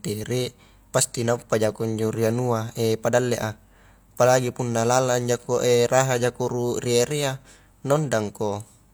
ntere pasti nauppa jako injo ri anua padalle a, apalagi punna lalang jako raha jako ru ri erea na ondangko